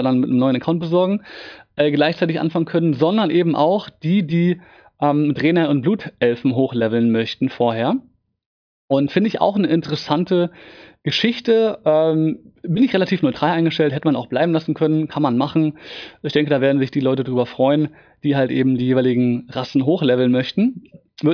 dann mit einem neuen Account besorgen, äh, gleichzeitig anfangen können, sondern eben auch die, die ähm, Trainer und Blutelfen hochleveln möchten vorher. Und finde ich auch eine interessante Geschichte. Ähm, bin ich relativ neutral eingestellt, hätte man auch bleiben lassen können, kann man machen. Ich denke, da werden sich die Leute drüber freuen, die halt eben die jeweiligen Rassen hochleveln möchten. Wird